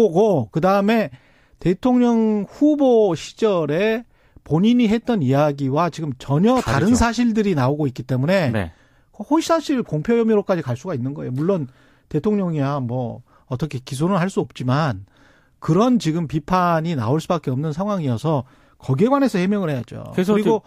고거고 그 다음에 대통령 후보 시절에 본인이 했던 이야기와 지금 전혀 다르죠. 다른 사실들이 나오고 있기 때문에 네. 호위사실 그 공표 혐의로까지 갈 수가 있는 거예요. 물론 대통령이야 뭐 어떻게 기소는 할 수 없지만 그런 지금 비판이 나올 수밖에 없는 상황이어서 거기에 관해서 해명을 해야죠. 그리고